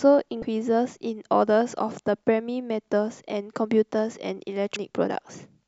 also increases in orders of the primary metals and computers and electronic products